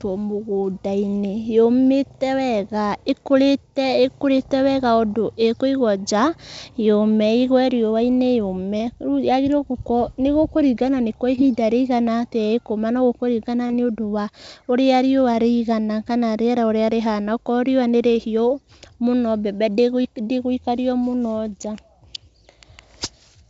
mũgũnda-inĩ yũmĩte wega, ĩkũrĩte wega ũndũ ĩkũigwo nja, yũme. Igwo riũa-inĩ yũme, rĩu yagĩrĩire gũkorwo, nĩgũkũringana nĩ kwa ihinda rĩigana atĩa ĩkũma no ĩkũringana nĩũndũ wa ũrĩa riũa rĩigana, kana rĩera ũrĩa rĩhana, akorwo riũa nĩ rĩhiũ mũno, mbembe ndĩgũikario mũno nja.